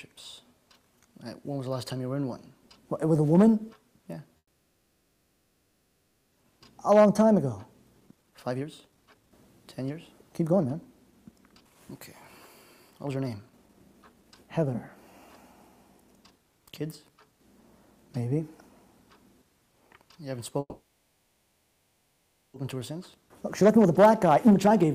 relationships. Uh, when was the last time you were in one? What, with a woman? Yeah. A long time ago. Five years? Ten years? Keep going, man. Okay. What was her name? Heather. Kids? Maybe. You haven't spoken to her since? Look, she left me with a black eye, mm, which I gave